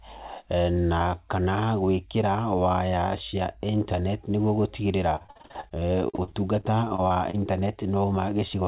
na kana gwĩkĩra waya cia internet nĩguo gũtigĩrĩra ũtungata wa internet nĩ wauma gĩcigo